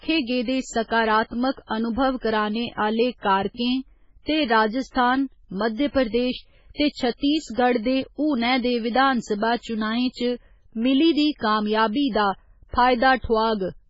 आक्खे गेदे सकारात्मक अनुभव कराने आह्‌‌‌ले कारकें ते राजस्थान, मध्य प्रदेश ते छत्तीसगढ़ दे हुनै दे विधानसभा चुनाएं च मिली दी कामयाबी दा फायदा ठोआग।